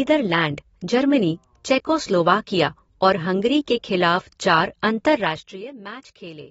Netherlands, Germany, Czechoslovakia और Hungary के खिलाफ चार अंतरराष्ट्रीय मैच खेले।